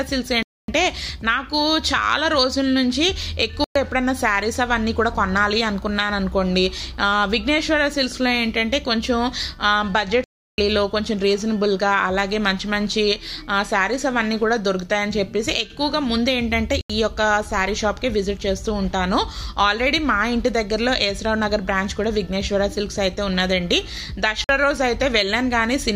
silks ఏంటంటే నాకు చాలా రోజుల నుంచి ఎక్కువగా ఎప్పుడన్నా శారీస్ అవన్నీ కూడా కొనాలి అనుకున్నాను అనుకోండి విఘ్నేశ్వర సిల్క్స్లో ఏంటంటే కొంచెం బడ్జెట్ ఫ్రెండ్లీలో కొంచెం రీజనబుల్గా అలాగే మంచి మంచి శారీస్ అవన్నీ కూడా దొరుకుతాయని చెప్పేసి ఎక్కువగా ముందు ఏంటంటే ఈ యొక్క శారీ షాప్కి విజిట్ చేస్తూ ఉంటాను ఆల్రెడీ మా ఇంటి దగ్గరలో ఏసరావు నగర్ బ్రాంచ్ కూడా విఘ్నేశ్వర సిల్క్స్ అయితే ఉన్నదండి దసరా రోజు అయితే వెళ్ళాను కానీ